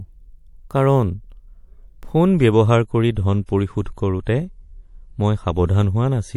কাৰণ ফোন ব্যৱহাৰ কৰি ধন পৰিশোধ কৰোঁতে মই সাৱধান হোৱা